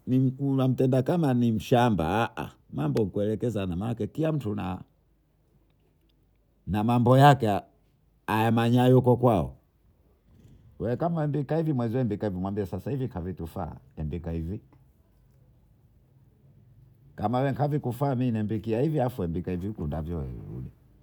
unamtetakama nimshama mambo kuelekezana manake kila mtu na mambo yake ayamanyayo huko kwao we kama mbika hivi mwenzio mbika hivi mwambie sasa hivi we mbika hivi kama we kazi kufa mi ambika hivi afu huku ndavyo uheule.